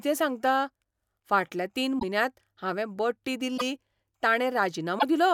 Howrah Puri express